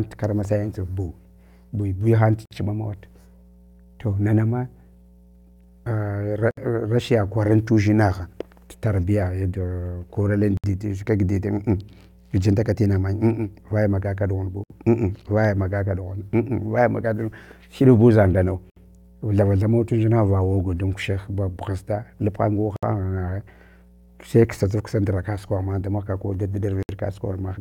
ekarmasa an dʒurbo, bui buiyahang tchiɓamawata. To nana ma a rashiya kwaran tuʒinagha tarbiyaghe da koralan dede, kag dide an an gijun taka tina mamnya an an vaya maga ka ɗughambu anan vaya magaka ɗughambu, an’an vaya magaka dughanbu. Hiɗafbu zang ndanau, thavalhamau tadʒina va woga kushegh ba bughasta labhan ngu han ghana ghe sai ksatafksa ndra kasukwagha mahang damahga, ko dad ɗavviɗ kasukwa ghamahan